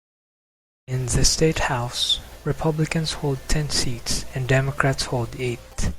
In the state house, Republicans hold ten seats and Democrats hold eight.